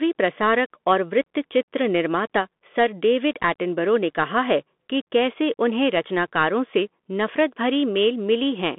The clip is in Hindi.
प्रसारक और वृत्तचित्र निर्माता सर डेविड एटनबरो ने कहा है कि कैसे उन्हें रचनाकारों से नफरत भरी मेल मिली हैं।